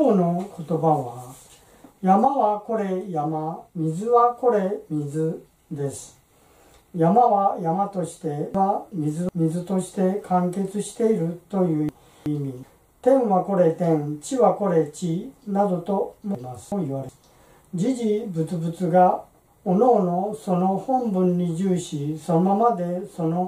今日の言葉は、山はこれ山、水はこれ水です。山は山として、水は水として完結しているという意味。天はこれ天、地はこれ地、などとも言われます。時々仏仏が、おのおのその本文に重視、そのままでその